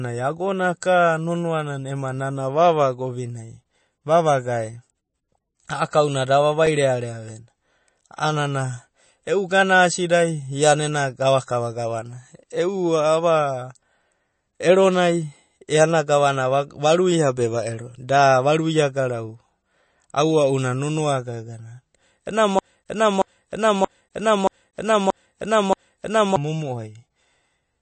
agonaka nonoananai ema nana ovini vavagae a'akauna da vavairearea vena a'anana e'u gana asida iana ena gavagava vagavanda. E'u ava eronai iana ena gavana varuia be va ero, da varuia garau. Aua'una nonoa, ena momo'ai.